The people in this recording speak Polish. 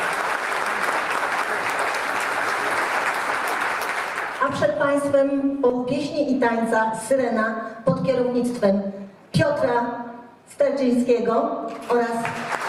A przed Państwem zespołu pieśni i tańca Syrena pod kierownictwem Piotra Sterczyńskiego oraz